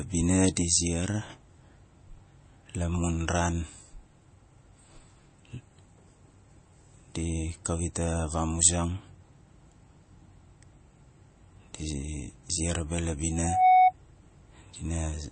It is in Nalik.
bina di ziar la mun ran di kawita vamuzang di ziar be la bina dina